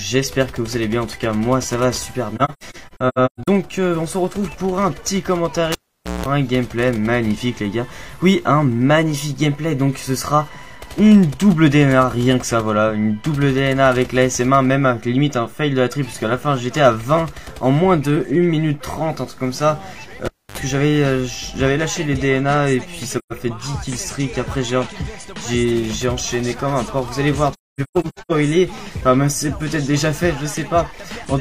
j'espère que vous allez bien, en tout cas moi ça va super bien. Euh, donc euh, on se retrouve pour un petit commentaire un gameplay magnifique les gars. Oui, un magnifique gameplay, donc ce sera une double DNA, rien que ça, voilà. Une double DNA avec la SM1, même avec limite un fail de la tri, puisqu'à la fin j'étais à 20 en moins de 1 minute 30, un truc comme ça. que j'avais euh, j'avais lâché les DNA et puis ça fait 10 kills streak. Après, j'ai enchaîné comme un pro Vous allez voir, parce que je vais pas vous spoiler. Enfin, c'est peut-être déjà fait, je sais pas. En